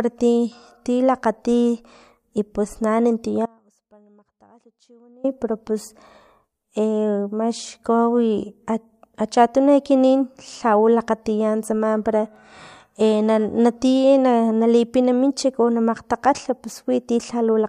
parati- ti lakgati i pues naan tia pero pus max kawau a- achatunu ekinin lhau lakgatiya untsama para e na natiey na lipinak minchik o na makgtakgalh pus winti lhalu